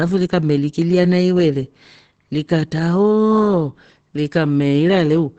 likamelikilwa na iwe le likatra oooooh likameeira leu